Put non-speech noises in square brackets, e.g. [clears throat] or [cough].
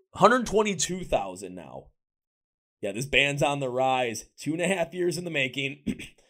122,000 now. Yeah, this band's on the rise. Two and a half years in the making. [clears throat]